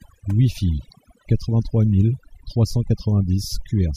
Louis Fille, quatre-vingt-trois mille trois cent quatre-vingt-dix Cuers